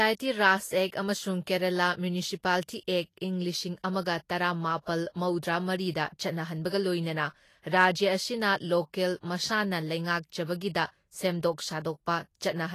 ꯔꯥꯖ act ꯑꯃꯁꯨꯡ Kerala municipality act ꯏꯪ ꯂꯤꯁꯤꯡ ꯑꯃꯒ ꯇꯔꯥꯃꯥꯄꯜ ꯃꯧꯗ꯭ꯔꯥꯃꯔꯤꯗ ꯆꯠꯍꯟꯕꯒ ꯂꯣꯏꯅꯅ ꯔꯥꯖ꯭ꯌ ꯑꯁꯤꯅ ꯂꯣꯀꯦꯜ ꯃꯁꯥꯅ ꯂꯩꯉꯥꯛꯆꯕꯒꯤꯗ ꯁꯦꯝꯗꯣꯛ ꯁꯥꯗꯣꯛꯄ